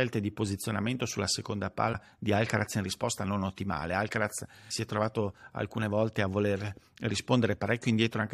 di posizionamento sulla seconda palla di Alcaraz in risposta non ottimale. Alcaraz si è trovato alcune volte a voler rispondere parecchio indietro anche